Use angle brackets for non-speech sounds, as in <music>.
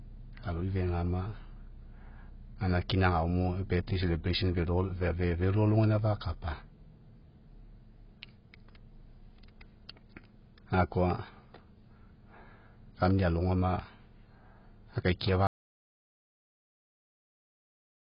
Aloi fegama, gaina kina agaomo <unintelligible> <hesitation> fe velo alogaina fakapa. Gakoa <unintelligible> alogama, akaikia fakokoaina